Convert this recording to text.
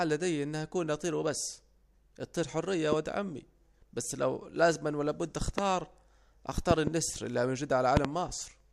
دي هكون اطير بس، الطير حرية يا واد عمي، بس لو لازم ولا بد اختار، اختار النسر الي موجود على علم ماصر